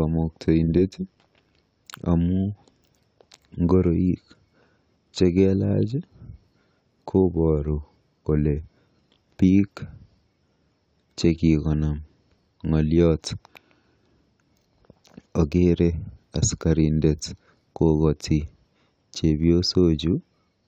kamuktaindet amu ngoroik cheiloji kobooru kole biik chekikonam ng'oliot. Okeere askarindet kokoti chepyosochu.